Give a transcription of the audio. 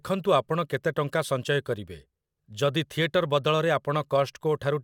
ଦେଖନ୍ତୁ ଆପଣ କେତେ ଟଙ୍କା ସଞ୍ଚୟ କରିବେ, ଯଦି ଥିଏଟର ବଦଳରେ ଆପଣ 'କଷ୍ଟକୋ'ଠାରୁ